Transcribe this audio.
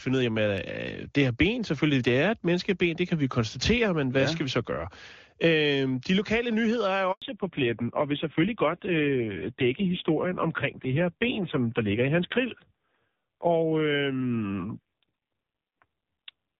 finde ud af, at det her ben, selvfølgelig, det er et menneskeben, det kan vi konstatere, men hvad ja. skal vi så gøre? Øh, de lokale nyheder er jo også på pletten, og vil selvfølgelig godt øh, dække historien omkring det her ben, som der ligger i hans grill. Og øh,